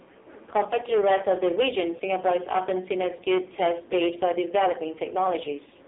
compared to the rest of the region Singapore is often seen as good test bede for developing technologies